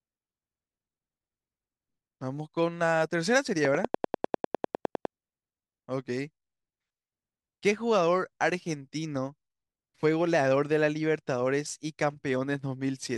Vamos con la tercera serie, ¿verdad? Ok. ¿Qué jugador argentino? Fue goleador de la Libertadores y Campeones 2007.